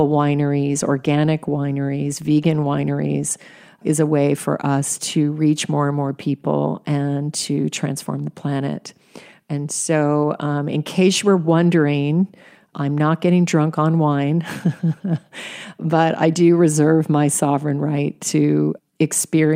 wineries, organic wineries, vegan wineries is a way for us to reach more and more people and to transform the planet. And so, um, in case you were wondering, I'm not getting drunk on wine, but I do reserve my sovereign right to experience